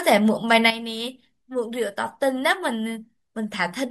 thể mượn bài này nè mượn rượu tỏ tình đó mình mình thả thính